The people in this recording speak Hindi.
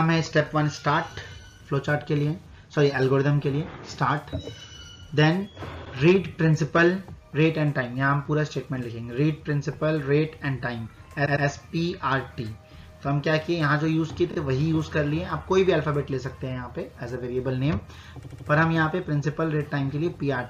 काम है step one start flow chart के लिए सॉरी एल्गोरिदम के लिए start then read principal rate and time यहाँ हम पूरा स्टेटमेंट लिखेंगे rate principal rate and time as P R T तो हम क्या किए यहाँ जो यूज़ किए थे वही यूज़ कर लिए आप कोई भी अल्फ़ाबेट ले सकते हैं यहाँ पे एज अ वेरिएबल नेम पर हम यहाँ पे प्रिंसिपल रेट टाइम के लिए पी आर